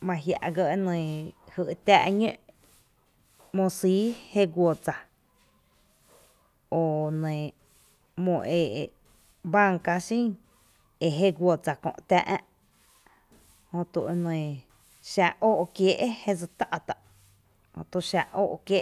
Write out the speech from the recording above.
ma jia’ ga jy e tⱥⱥ’ ñǿ’, ‘mo sýy jé guo dsa o ‘mo e (hesotation) e banca xín eje guo dsa kö’ tⱥⱥ’ ⱥä’, jötu e nɇɇ xa óó’ kiee’ jé dse tá’ tá’ jötu xa óó’ kiée’